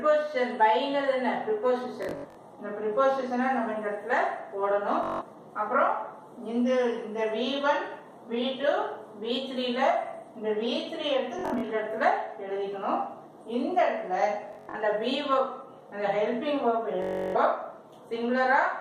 preposition பைங்கிறது என்ன preposition இந்த ப்ரிப்போசிஷனை நம்ம இந்த இடத்துல போடணும் அப்புறம் இந்த இந்த V1, ஒன் V3 டூ இந்த V3 எடுத்து நம்ம இந்த இடத்துல எழுதிக்கணும் இந்த இடத்துல அந்த V ஒர்க் அந்த ஹெல்பிங் ஒர்க் எழுதுறப்போ சிங்குலரா